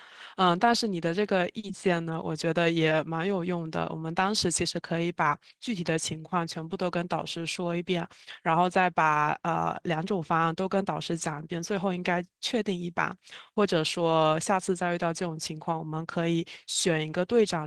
嗯，但是你的这个意见呢，我觉得也蛮有用的。我们当时其实可以把具体的情况全部都跟导师说一遍，然后再把呃两种方案都跟导师讲一遍，最后应该确定一把。或者说下次再遇到这种情况，我们可以选一个队长